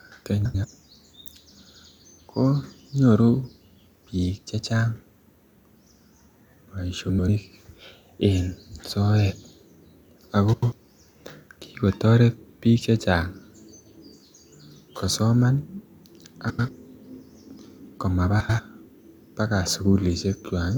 Kenya konyoru bik chechang boisionik en soet ago ki kotoret bik chechang kosoman ak ko maba baka sukulisiekwak